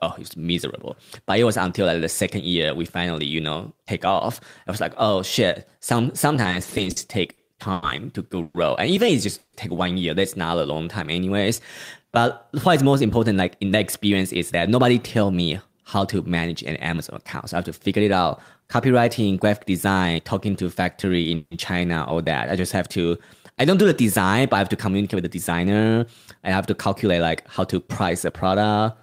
oh, it's miserable. But it was until like the second year we finally, you know, take off. I was like, oh shit. Some sometimes things take time to grow. And even it just take one year, that's not a long time anyways. But what's most important, like in that experience, is that nobody tell me how to manage an Amazon account. So I have to figure it out. Copywriting, graphic design, talking to factory in China, all that. I just have to I don't do the design, but I have to communicate with the designer and I have to calculate like how to price a product.